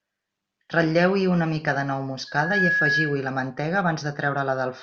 Ratlleu-hi una mica de nou moscada i afegiu-hi la mantega abans de treure-la del